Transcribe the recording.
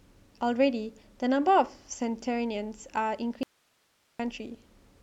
already the number of centenarians are increasing countries